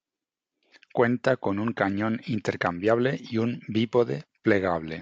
Cuenta con un cañón intercambiable y un bípode plegable.